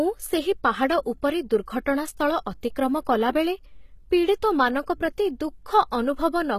ସେହି ପାହାଡ଼ ଉପରେ ଦୁର୍ଘଟଣା ସ୍ଥଳ ଅତିକ୍ରମ କଲାବେଳେ ପୀଡ଼ିତମାନଙ୍କ ପ୍ରତି ଦୁଃଖ ଅନୁଭବ